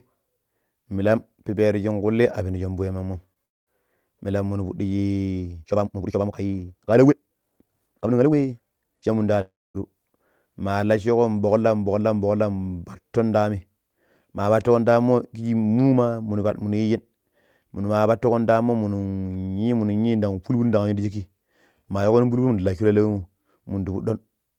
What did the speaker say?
milam pipero shunkulli a pino shonvo wemammom. Milam minu fuddiji soba mu minu fuddiji soba mu kai alaw we kam nin alaw we shan munda ma lasigo nbolla nbolla nbaton ta amii ma patiƙƙon ta ammo kiji muuma mimu yijin mimu ma patikon ta ammoi minu yi nda yi ful. Fullu ndan yun ti shiƙƙi ma yikko min ful- fullda lashurun alowanmo minu ndi fuddon.